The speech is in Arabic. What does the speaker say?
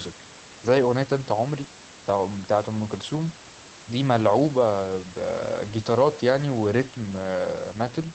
ميوزك زي اغنيه انت عمري بتاع- بتاعت ام كلثوم دي ملعوبه بجيتارات يعني وريتم آه، ميتال